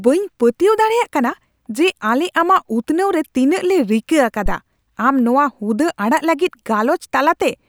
ᱵᱟᱹᱧ ᱯᱟᱹᱛᱭᱟᱹᱣ ᱫᱟᱲᱮᱭᱟᱜ ᱠᱟᱱᱟ ᱡᱮ ᱟᱞᱮ ᱟᱢᱟᱜ ᱩᱛᱱᱟᱹᱣ ᱨᱮ ᱛᱤᱱᱟᱹᱜᱞᱮ ᱨᱤᱠᱟᱹ ᱟᱠᱟᱫᱟ, ᱟᱢ ᱱᱚᱶᱟ ᱦᱩᱫᱟᱹ ᱟᱲᱟᱜ ᱞᱟᱹᱜᱤᱫ ᱜᱟᱞᱚᱪ ᱛᱟᱞᱟᱛᱮ